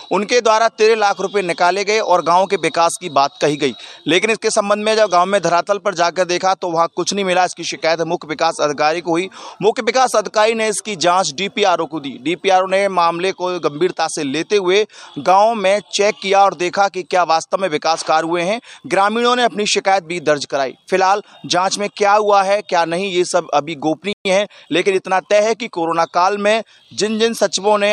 उनके द्वारा तेरह लाख रुपए निकाले गए और गाँव के विकास की बात कही गई लेकिन इसके संबंध में जब गाँव में धरातल पर जाकर देखा तो वहाँ कुछ नहीं मिला इसकी शिकायत मुख्य विकास अधिकारी को हुई मुख्य विकास अधिकारी ने इसकी जाँच डी को दी डी ने मामले को गंभीरता से लेते हुए गाँव में चेक किया और देखा कि क्या वास्तव में विकास कार्य हुए हैं ग्रामीणों ने अपनी शिकायत भी दर्ज कराई फिलहाल जांच में क्या हुआ है क्या नहीं ये सब अभी गोपनीय है लेकिन इतना तय है कि कोरोना काल में जिन जिन सचिवों ने